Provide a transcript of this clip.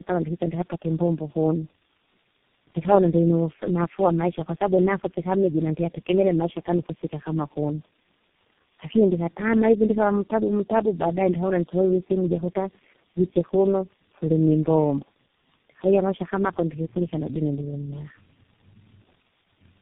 gala ndikisa ndikisa ndikapata imbombo kuno, ndikaona ndinufu- nafuu amaisha kwasabu inafasi kama iji nandyategemere imaisha kana ukusika kama kuno. Lakini ndikatama ivi ndikawa ndikawa mutabu mutabu baadae ndikavona ntowewewe isimu jakuta, witse kuno, kulinimbombo. Haya maisha kama kundikipulika najune ndirimla.